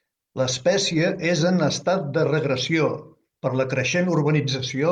L'espècie és en estat de regressió per la creixent urbanització